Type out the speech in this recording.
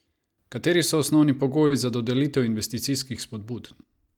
Kateri so osnovni pogoji za dodelitev investicijskih spodbud?